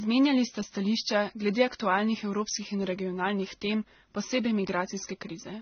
Izmenjali sta stališča glede aktualnih evropskih in regionalnih tem, posebej migracijske krize.